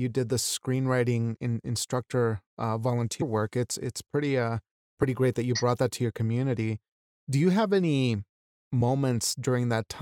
you did the screenwriting in, instructor uh, volunteer work. It's it's pretty uh pretty great that you brought that to your community. Do you have any moments during that